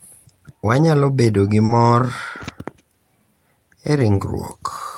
Wanyalo bedo gi mor e ringruok .